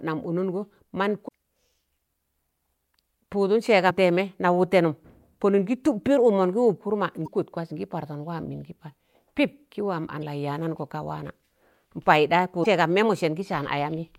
nam ọnọngọ mọn pụụdụn sẹẹgam tẹẹmẹ na wụtẹnụm pọn ngi tụb pid ụkmọ ngi ụp pụrma kọt kwas ngi partọn waam mingi paai pip ki waam analai yaadangọ ka waana npaiɗayi pụụdụn sẹẹgam miimọsẹ ngi saan ayami.